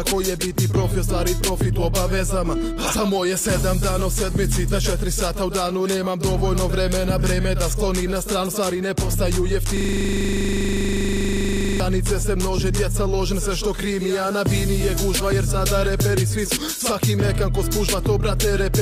Kako je biti profi, ostvarit profit u obavezama Samo je sedam dana u sedmici, da četiri sata u danu Nemam dovoljno vremena, vreme da sklonim na stranu Stvari ne postaju jeftinije, Novčanice se množe, djeca ložen sve što krimi A na bini je gužva, jer sada reperi svi su Svaki mekan ko spužva, to brate reperi